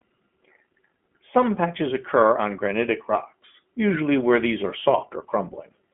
Some patches occur on granitic rocks, usually where these are soft or crumbling.